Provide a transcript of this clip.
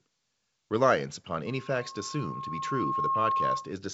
Reliance upon any facts assumed to be true for the podcast is